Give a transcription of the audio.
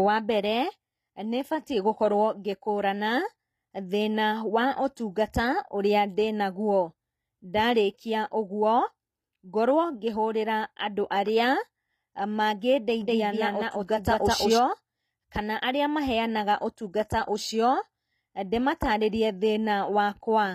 Wambere nĩbatiĩ gũkorwo ngĩkũrana thĩna wa ũtungata ũrĩa ndĩnaguo. Ndarĩkia ũguo ngorwo ngĩhũrĩra andũ arĩa mangĩndeithia na ũtungata ũcio, kana arĩa maheyanaga ũtungata ũcio ndĩmatarĩrie thĩna wakwa.